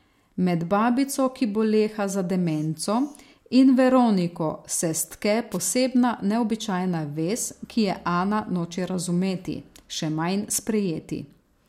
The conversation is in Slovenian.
Med babico, ki boleha za demenco, in Veroniko se stke posebna, neobičajna vez, ki je Ana noče razumeti, še manj sprejeti.